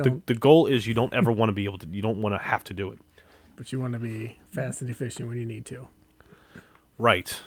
don't. The, the goal is you don't ever want to be able to, you don't want to have to do it. But you want to be fast and efficient when you need to. Right.